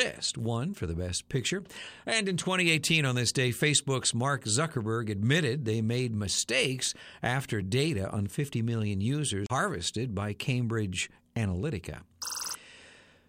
List won for the Best Picture. And in 2018, on this day, Facebook's Mark Zuckerberg admitted they made mistakes after data on 50 million users harvested by Cambridge Analytica.